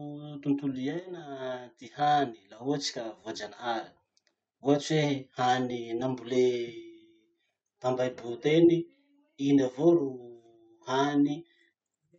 tontolo iaiana ty hany, la ohatsy ka voajanahary. Ohatsy hoe hany nambole tambahibo teny, iny avao ro hany,